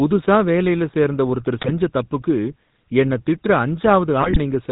புதுசா வேலையில சேர்ந்த ஒருத்தர் செஞ்ச தப்புக்கு என்னத் திட்டுற அஞ்சாவது ஆள் நீங்க சார்.